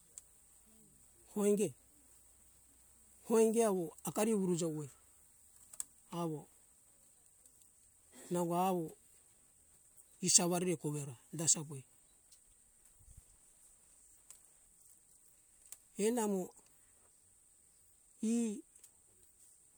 hoinge hoinge awo akari uruja uwe awo nango awo isa warere kowera dasa hoi enamo e